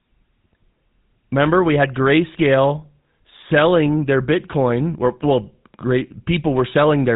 remember we had Grayscale selling their Bitcoin, or, well, great people were selling their